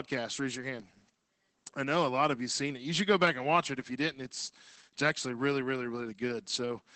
podcast? Raise your hand. I know a lot of you seen it. You should go back and watch it if you didn't. It's it's actually really, really, really good. So